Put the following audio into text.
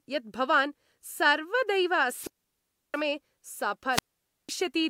यत् भवान् सर्वदैव सफलः भविष्यतीति।